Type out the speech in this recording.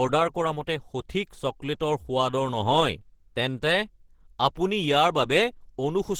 order কৰামতে সঠিক চকলেটৰ সোৱাদৰ নহয়, তেন্তে আপুনি ইয়াৰ বাবে অনুশোচনা